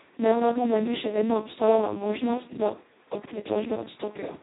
Neuradno naj bi še vedno obstajala možnost, da od pritožbe odstopijo.